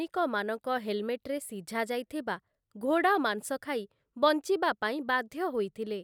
ସୈନିକମାନଙ୍କ ହେଲମେଟ୍‌ରେ ସିଝାଯାଇଥିବା ଘୋଡ଼ା ମାଂସ ଖାଇ ବଞ୍ଚିବାପାଇଁ ବାଧ୍ୟ ହୋଇଥିଲେ ।